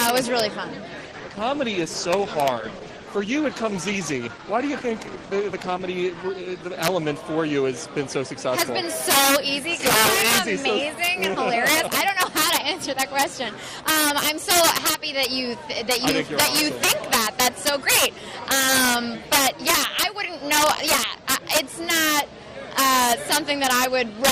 was really fun. Comedy is so hard for you it comes easy. Why do you think the, the comedy the element for you has been so successful? Has been so easy so I'm easy, amazing so and hilarious. I don't know how to answer that question. Um, I'm so happy that you th that you that awesome. you think that. That's so great. Um, but yeah, I wouldn't know. Yeah, it's not. Uh, something that I would